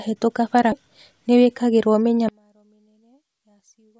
ũrahĩtũka nĩ wikagĩrũo mĩnyamaro mĩnene ya ciugo